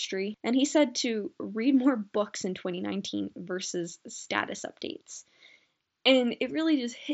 industry. And he said to read more books in 2019 versus status updates. And it really just